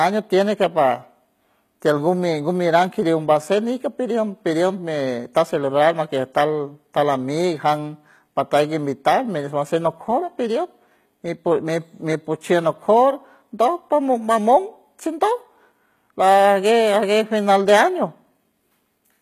año tiene kej pa tiel gumi gumiram kidiom mbashey ik pidiem pidiem mi taj celebrar maj kiej tal- tal amig jan pataguey invitar mijloj nocor pidiow mi- mipochien nocor ndoj paj pamomamon chindor ajgue ajgue final de año.